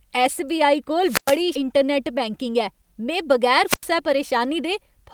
SBI. कोल बड़ी internet banking ऐ। में बगैर कुसै परेशानी दे